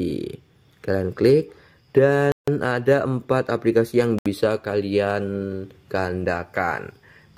kalian klik dan ada empat aplikasi yang bisa kalian gandakan